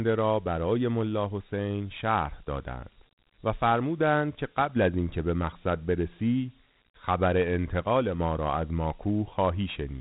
را برای ملا حسین شرح دادند و فرمودند که قبل از اینکه به مقصد برسی خبر انتقال ما را از ماکو خواهی شنید